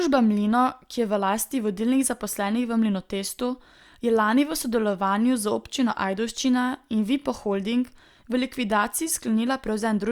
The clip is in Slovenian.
Družba Mlino, ki je v lasti vodilnih zaposlenih v Mlinotestu, je lani v sodelovanju z Občino Ajdovščina in Vipo Holding v likvidaciji sklenila prevzem